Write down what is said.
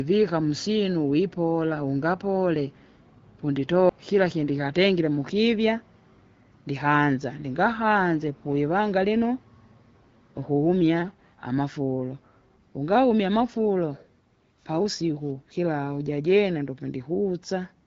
ndivika musyinu uwipola ungapole, punditora kila kindi kyatengire mukivya, ndihanza ndingahanze kuivanga lino ukuhumia amafurwa, ungahumie amafurwa, pausiku kilau jajene ndopendikutsa,